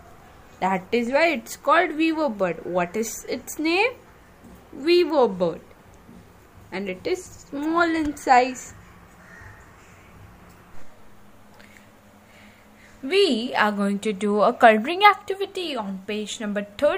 That is why it's called weaver bird. What is its name? Weaver bird. And it is small in size. We are going to do a coloring activity on page number